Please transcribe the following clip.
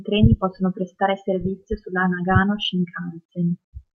treni possono prestare servizio sulla Nagano Shinkansen.